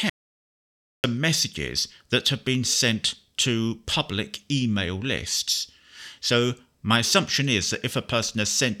kept some messages that have been sent to public email lists. So my assumption is that if a person has sent